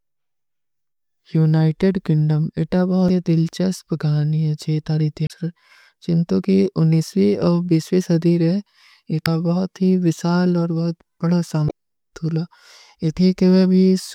ଇତା ବହୁତ ଯେ ଦିଲ୍ଚେସ୍ପ ଗହାଣୀ ହୈ ଜିଏ ଥାର ଇତିହାସର। ଚିଂତୋ କୀ ଉନିସ୍ଵୀ ଔର ବୀଶ୍ଵୀ ସଦୀ ରହେ, ବହୁତ ହୀ ଵିଶାଲ ଔର ବହୁତ ବଡା ସାମରାଜ କରତୁଲା। ଇତୀ କିଵେଂ ଭୀ